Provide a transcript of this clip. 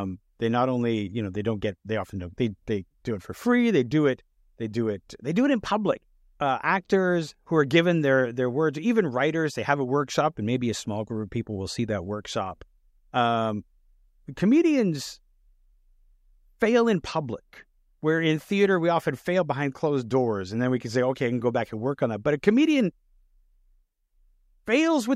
they not only you know they don't get they often don't they they do it for free. They do it they do it they do it in public. Uh, actors who are given their their words, even writers, they have a workshop, and maybe a small group of people will see that workshop. Um, comedians fail in public. Where in theater, we often fail behind closed doors, and then we can say, okay, I can go back and work on that. But a comedian fails with